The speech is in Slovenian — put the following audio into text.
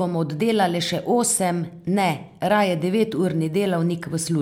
bomo oddelale še osem, ne, raje deveturni delavnik v